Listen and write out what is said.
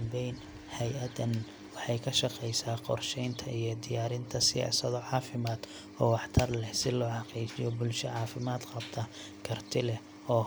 dambeyn, hay’addan waxay ka shaqeysaa qorsheynta iyo diyaarinta siyaasado caafimaad oo waxtar leh, si loo xaqiijiyo bulsho caafimaad qabta, karti leh, oo